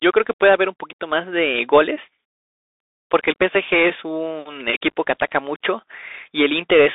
yo creo que puede haber un poquito más de goles porque el PSG es un equipo que ataca mucho y el Inter es